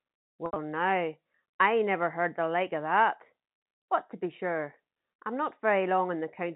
Well, now, I never heard the like of that. But to be sure, I'm not very long in the county